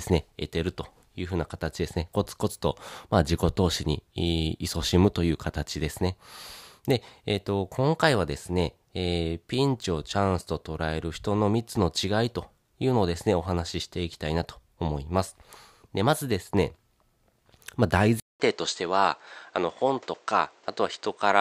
すね、得てるというふうな形ですね。コツコツと、まあ、自己投資に、いそしむという形ですね。で、えっ、ー、と、今回はですね、えー、ピンチをチャンスと捉える人の3つの違いというのをですね、お話ししていきたいなと思います。で、まずですね、まあ、大前提としては、あの、本とか、あとは人か